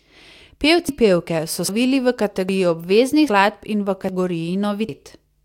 Pevci in pevke so slavili v kategoriji obveznih skladb in v kategoriji novitet.